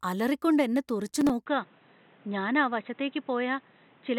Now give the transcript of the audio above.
അലറിക്കൊണ്ട് എന്നെ തുറിച്ചു നോക്കാ. ഞാൻ ആ വശത്തേക്ക് പോയാ